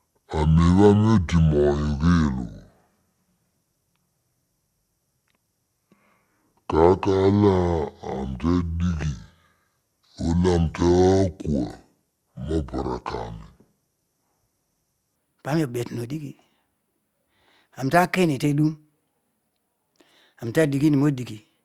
Anen obho ami odi nong ugheel obho kaar kaar olo ani ta dighi olo anu takua no biara ka ni pami obetun ni odighi anitakun tedun